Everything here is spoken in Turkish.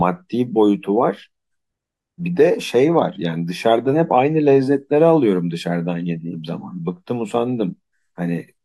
maddi boyutu var. Bir de şey var yani dışarıdan hep aynı lezzetleri alıyorum dışarıdan yediğim zaman. Bıktım usandım. Hani